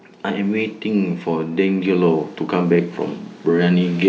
I Am waiting For Deangelo to Come Back from Brani